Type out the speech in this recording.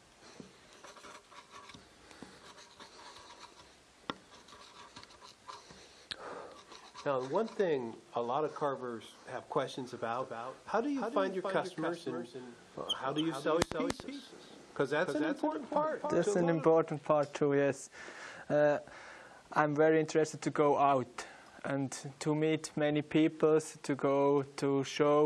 Now, one thing a lot of carvers have questions about, how do you find your customers and uh, how do you sell your pieces? Because that's an important part. That's an important part too, yes. Uh, I'm very interested to go out and to meet many people, to go to shows,